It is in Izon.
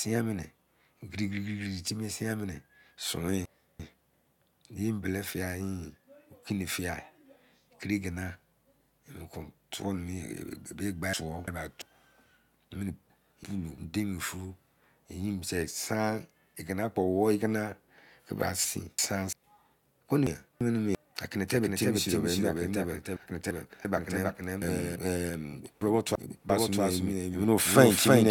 Esinyain minigiri-giri, giri-giri tibi esimu ami mini soin yi. be embele fiyai yin okine fiyai firi iyena kọn tuo nimi ibe gba yi bra tuo emini pulou indemefu eyi mise san egena kpọ ọwoụ egena ki bra san sin. Ekpo numu ghan nimi. Akenete be temi sin do be emini akenete be kon burọụ bea tua sin bo emini o fien timi